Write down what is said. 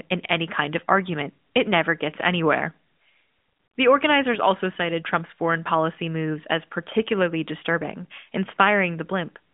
in any kind of argument. It never gets anywhere." The organizers also cited Trump's foreign policy moves as particularly disturbing, inspiring the blimp.